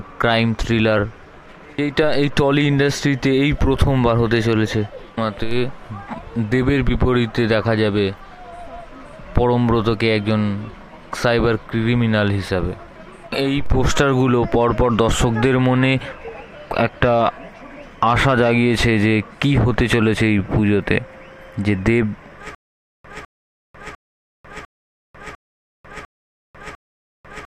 crime thriller এইটা এই trolley ইন্ডাস্ট্রিতে এই প্রথমবার হতে চলেছে মাতে দেবের বিপরীতে দেখা যাবে পরমব্রতকে একজন সাইবার ক্রিমিনাল হিসাবে এই পোস্টারগুলো পরপর দর্শকদের মনে একটা আশা জাগিয়েছে যে কি হতে চলেছে এই পুজোতে যে দেব